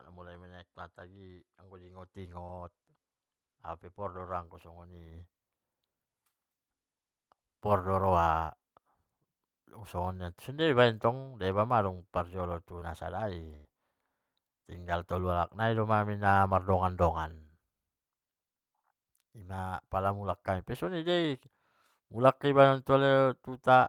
ngen menek natagi do, au pe pordorangku soni porroha deba tong haran na sahalak nai, tinggal tolu halak nai doma hai namardongan-dongan, pala mulak hai pennon soni doi, mulak pe hai non akka